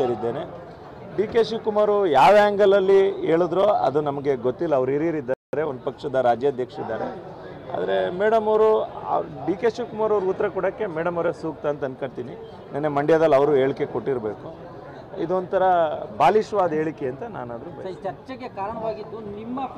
ಸೇರಿದ್ದೇನೆ D K Shivakumar ಯಾವ ಆ್ಯಂಗಲಲ್ಲಿ ಹೇಳಿದ್ರೋ ಅದು ನಮಗೆ ಗೊತ್ತಿಲ್ಲ ಅವ್ರು ಹಿರಿಯರಿದ್ದಾರೆ ಒಂದು ಪಕ್ಷದ ರಾಜ್ಯಾಧ್ಯಕ್ಷರಿದ್ದಾರೆ ಆದರೆ ಮೇಡಮ್ ಅವರು ಡಿ ಕೆ ಶಿವಕುಮಾರ್ ಅವ್ರಿಗೆ ಉತ್ತರ ಕೊಡೋಕ್ಕೆ ಮೇಡಮ್ ಅವರೇ ಸೂಕ್ತ ಅಂತ ಅಂದ್ಕೊಳ್ತೀನಿ ನೆನ್ನೆ ಮಂಡ್ಯದಲ್ಲಿ ಅವರು ಹೇಳಿಕೆ ಕೊಟ್ಟಿರಬೇಕು ಇದೊಂಥರ ಬಾಲಿಶವಾದ ಹೇಳಿಕೆ ಅಂತ ನಾನಾದರೂ ಚರ್ಚೆಗೆ ಕಾರಣವಾಗಿದ್ದು ನಿಮ್ಮ